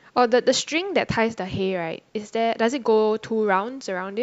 oh the the string that ties the hay right is there does it go two rounds around